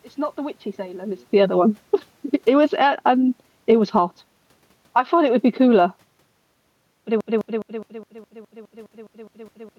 it's not the witchy Salem, it's the other one. It was uh, um it was hot. I thought it would be cooler. but it island